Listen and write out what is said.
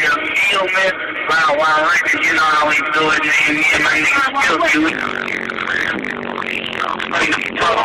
know, me, while, while you know, how we do it, and me and my niggas still do it. the